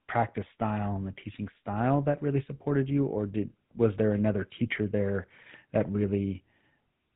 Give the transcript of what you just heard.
practice style and the teaching style that really supported you or did was there another teacher there that really